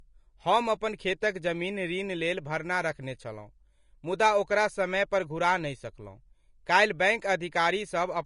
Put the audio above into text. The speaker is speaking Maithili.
हम अपन खेतक जमीन ऋण लेल भरना रखने छलहुँ मुदा ओकरा समय पर घुरा नहि सकलहुँ। काल्हि बैङ्क अधिकारी सब